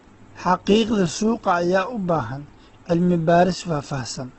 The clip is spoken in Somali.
Xaqiiqda suuqa ayaa u baahan cilmi baaris faahfaahsan.